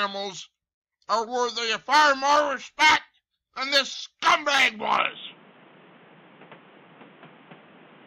animals are worthy of far more respect than this scumbag was.